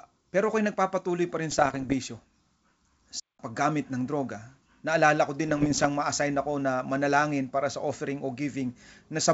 pero ako'y nagpapatuloy pa rin sa aking bisyo sa paggamit ng droga. Naalala ko din nang minsang ma-assign ako na manalangin para sa offering o giving, na